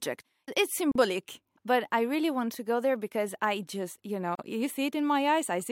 object, it's symbolic but I really want to go there because I just, you know, you see it in my eyes, I see